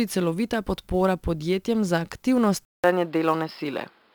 celovita podpora podjetjem za aktivno staranje delovne sile.